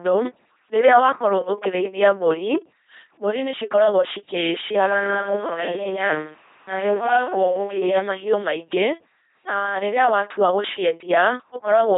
rĩrĩa wakorwo ũkĩrĩithia mbũri, mbũri nĩ cikoragwo cikĩciarana mũno na ihenya, na nĩ ũkoragwo ũkĩgĩa mahiũ maingĩ, na ríĩíĩ watua gũciendia, ũkoragwo